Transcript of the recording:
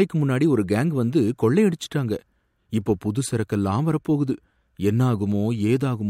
நாளைக்கு முன்னாடி ஒரு கேங் வந்து கொள்ளையடிச்சுட்டாங்க, இப்போ புது சரக்கெல்லாம் வரப்போகுது, என்னாகுமோ ஏதாகுமோன்னு